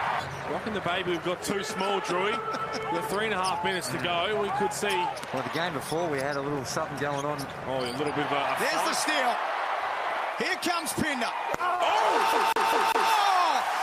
Rocking the baby, we've got two small, Drewy. got three and a half minutes to go, we could see... Well, the game before, we had a little something going on. Oh, a little bit of a... a There's fight. the steal. Here comes Pinder. Oh! oh!